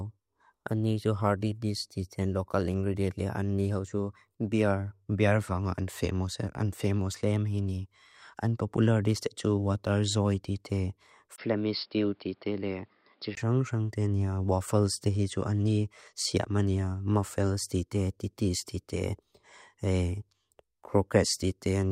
Ani tsu hardy dis titen lokal ingredient lia. Ani hau tsu beer. Beer vanga an famous. An famous liam hini. An popular dis tetu waterzoid tite. Flammy stew tite lia. Tis rang rang tenia waffles tihitu. Ani siap mania. Muffins tite. Titis tite. Croquettes tite